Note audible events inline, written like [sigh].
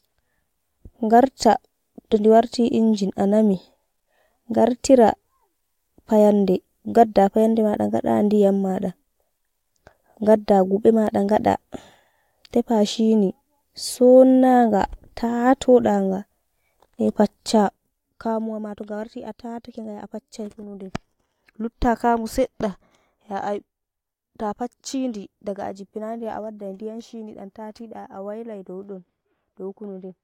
ngarta to ndi warti [unintelligible] a nami ngartira fayande, ngadda fayande maɗa gada ndiyaro maɗa, gadda guɓe maɗa ngada tefa shini somnaga, taatodaga, hei paccha kamuwa ma, toga warti a tatake nga ya a facchai kunu din, [noise] lutta kamu sedda, yo ai tafacchidi daga a jippina di non a waddai ndiyam shini dam tatida a waila dow don dow kunu din.